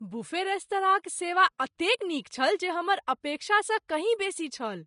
Buffet रेस्तराँक सेवा एतेक नीक छल जे हमर अपेक्षासँ कहीँ बेसी छल।